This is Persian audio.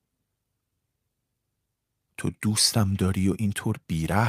تو دوستم داری و اینطور بیرحم